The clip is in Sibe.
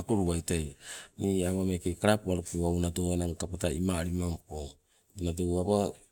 pakuluai tei. Nii awa meeke kalapabaluko awa nado enana kapata inna alimampo, nado awa